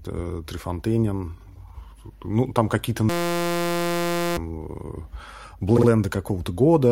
Трифонтенин, ну, там какие-то там бленда какого-то года.